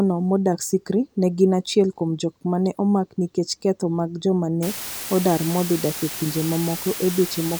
modak Sikri, ne gin achiel kuom joma ne omak nikech ketho mag joma ne odar modhi dak e pinje mamoko e dweche